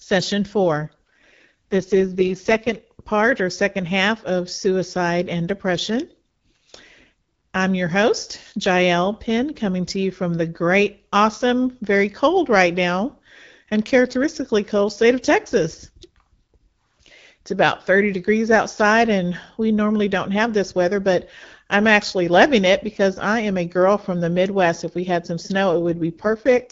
session four. This is the second part or second half of suicide and depression. I'm your host, Jael Penn, coming to you from the great, awesome, very cold right now, and characteristically cold state of Texas. It's about 30 degrees outside, and we normally don't have this weather, but I'm actually loving it because I am a girl from the Midwest. If we had some snow, it would be perfect.